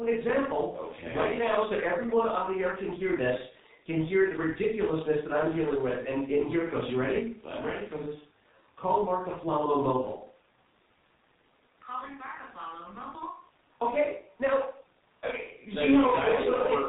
an example okay. right now so everyone on the air can hear this, can hear the ridiculousness that I'm dealing with. And, and here it goes. You ready? I'm ready for this. Call Marco Flalo Mobile. Calling Marco Flalo Mobile. Okay. Now, Okay, now, see how her dialing, voice went up or,